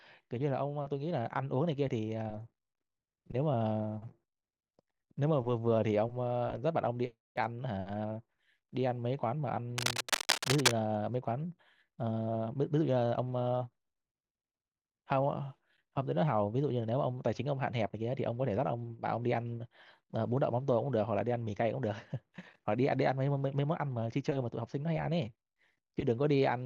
kiểu như là ông tôi nghĩ là ăn uống này kia thì à, nếu mà nếu mà vừa vừa thì ông à, dắt bạn ông đi ăn hả đi ăn mấy quán mà ăn ví dụ như là mấy quán ờ, ví, ví dụ như là ông uh, không hao tới nó hào ví dụ như là nếu mà ông tài chính ông hạn hẹp này kia thì ông có thể dắt ông bạn ông đi ăn ờ, bún đậu mắm tôm cũng được hoặc là đi ăn mì cay cũng được hoặc đi ăn đi ăn mấy mấy, mấy món ăn mà chơi chơi mà tụi học sinh nó hay ăn ấy chứ đừng có đi ăn